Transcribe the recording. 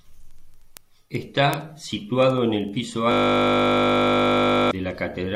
Está situado en el piso de la Catedral